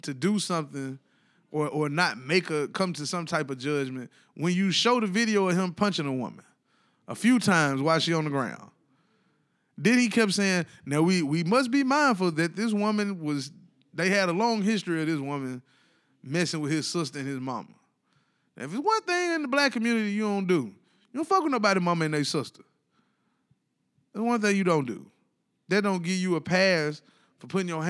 to do something or or not make a come to some type of judgment when you show the video of him punching a woman a few times while she on the ground. Then he kept saying, "Now we we must be mindful that this woman was they had a long history of this woman messing with his sister and his mama. if it's one thing in the black community you don't do, you don't fuck with nobody, mama and their sister. That's one thing you don't do. That don't give you a pass for putting your